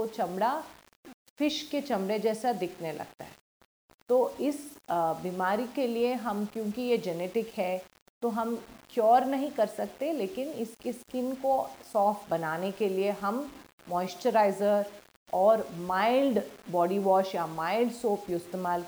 चमड़ा फिश के चमड़े जैसा दिखने लगता है तो इस बीमारी के लिए हम क्योंकि ये जेनेटिक है तो हम क्योर नहीं कर सकते लेकिन इसकी स्किन को सॉफ्ट बनाने के लिए हम मॉइस्चराइज़र और माइल्ड बॉडी वॉश या माइल्ड सोप इस्तेमाल